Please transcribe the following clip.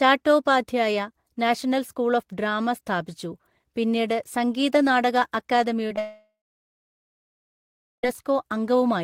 Chattopadhyay, National School of Drama സ്ഥാപിച്ചു, പിന്നീട് സംഗീത നാടക അക്കാദമിയുടെ യുനെസ്കോ അംഗവുമായിരുന്നു.